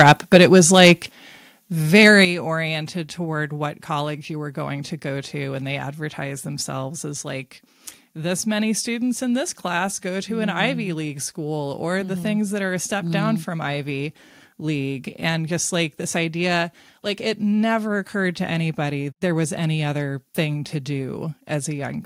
prep, but it was like very oriented toward what college you were going to go to and they advertise themselves as like this many students in this class go to an mm-hmm. Ivy League school or mm-hmm. the things that are a step down mm-hmm. from Ivy league and just like this idea like it never occurred to anybody there was any other thing to do as a young